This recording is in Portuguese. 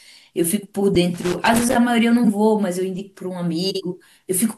Eu fico por dentro, às vezes a maioria eu não vou, mas eu indico para um amigo. Eu fico